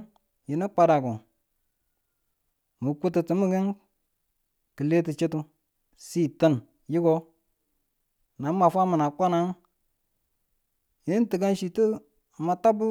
yinu kwada ko mu kunti timukin kile tu chittu sii tin yiko nang ka fwamina kwanang yinu tikanchi tu ma tabu